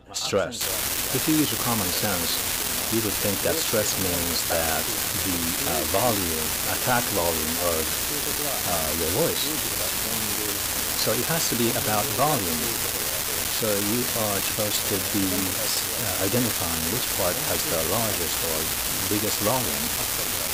stress. If you use your common sense, you would think that stress means that the uh, volume, attack volume of uh, your voice. So it has to be about volume. So you are supposed to be uh, identifying which part has the largest or biggest volume.